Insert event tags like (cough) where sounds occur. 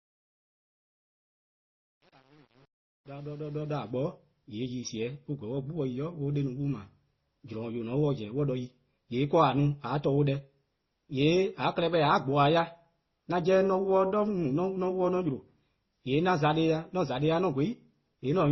'de :en no-a ti-kpor-bei :meheh'na (hesitation) 'de :a bo-', :yee' :yeh :en se :ao' on :korn on 'ye 'gbu bo 'ue on 'de'i 'ye-uh bo kpa, zorn :yor :or :ne :ao' :mor on zen on 'ye 'de yi, :yee' ka :a no :a torne'-uh deh, :yee' :a klehkpeh :mor :a :gba-dih, 'an 'jeh mor 'on wluh dha on mu-a on 'yle, :yee' 'an za deh+-dih+, :mor 'on :za deh-dih 'on :gweh 'i, :yee' ;an